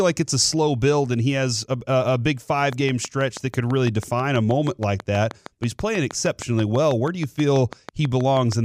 like it's a slow build, and he has a, a, a big five game stretch that could really define a moment like that. But he's playing exceptionally well. Where do you feel he belongs in